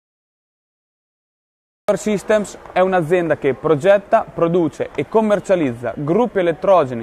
2023. Power Systems è un'azienda che progetta, produce e commercializza gruppi elettrogeni